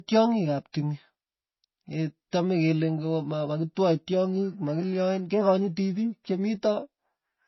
etyongik ap tumi, ketame kele ng'o ma- makitwae tyongik maki lyoin, ke kanyiti piik chemito